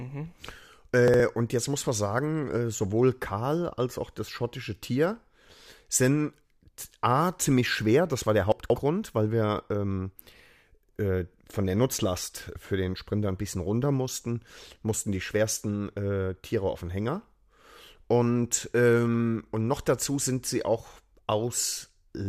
Mhm. Äh, und jetzt muss man sagen, äh, sowohl Karl als auch das schottische Tier sind A, ziemlich schwer, das war der Hauptgrund, weil wir ähm, äh, von der Nutzlast für den Sprinter ein bisschen runter mussten, mussten die schwersten äh, Tiere auf den Hänger. Und, ähm, und noch dazu sind sie auch ausladend.